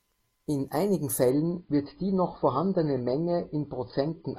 In einigen Fällen wird die noch vorhandene Menge in Prozenten